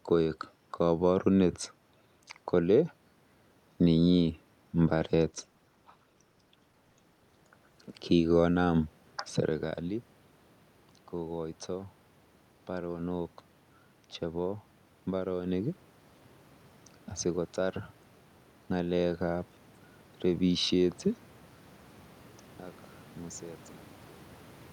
ko koborunet kole ninyi mbaret. Kikonam serikali kokoito baronok asikotar ng'alekab rebishet ak ng'usetabkei